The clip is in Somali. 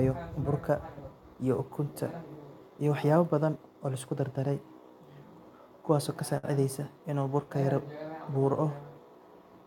burka iyo ukunta iyo waxyabo badan oo laiskudardare kuwaso kasacideyso inu burka yara furo